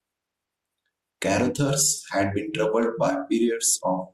Carothers had been troubled by periods of